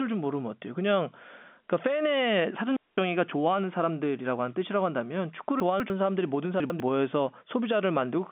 좀 모르면 어때요? 그냥 그러니까 팬의 사전적 정의가 좋아하는 사람들이라고 하는 뜻이라고 한다면 축구를 좋아하는 사람들이 모든 사람들이 모여서 소비자를 만들고